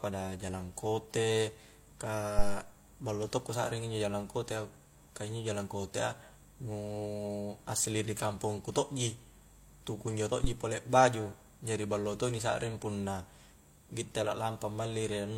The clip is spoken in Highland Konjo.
pada jalangkote, ka ballo to kusakring injo jalangkote a ka injo jalangkote a nu asli ri kampong ku to'ji tu kunjo to'ji pole akbaju jari ballo to' i ni sakring punna gitte la lampa malli ri